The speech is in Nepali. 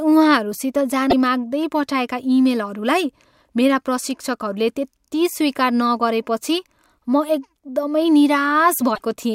उहाँहरूसित जानकारी माग्दै पठाएका इमेलहरूलाई मेरा प्रशिक्षकहरूले त्यति स्वीकार नगरेपछि म एकदमै निराश भएको थिएँ।